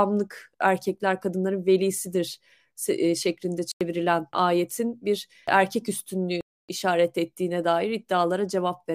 kavramlık erkekler kadınların velisidir e, şeklinde çevrilen ayetin bir erkek üstünlüğün işaret ettiğine dair iddialara cevap